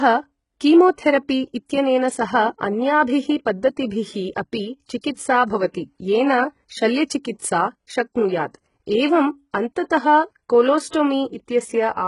chemotherapy इत्यनेन सह अन्याभिः पद्धतिभिः अपि चिकित्सा भवति, येन शल्यचिकित्सा शक्नुयात्, एवम् अन्ततः कोलोस्टोमी इत्यस्य